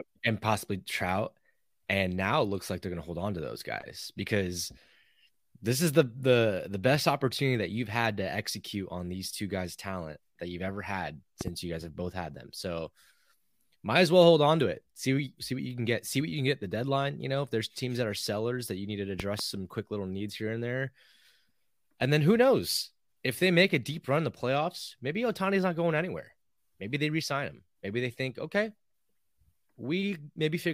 and possibly Trout, and now it looks like they're going to hold on to those guys because this is the the the best opportunity that you've had to execute on these two guys' talent that you've ever had since you guys have both had them. So might as well hold on to it. See what see what you can get. See what you can get the deadline. You know, if there's teams that are sellers that you need to address some quick little needs here and there, and then who knows? if they make a deep run in the playoffs, maybe Ohtani's not going anywhere. Maybe they resign him. Maybe they think, okay, we maybe figured